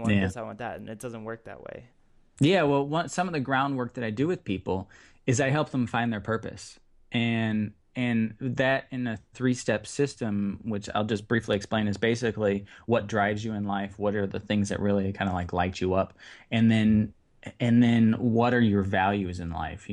want yeah. this, I want that, and it doesn't work that way. Yeah, well, one, some of the groundwork that I do with people is I help them find their purpose, and and that in a three-step system, which I'll just briefly explain, is basically what drives you in life, what are the things that really kind of like light you up, and then and then what are your values in life you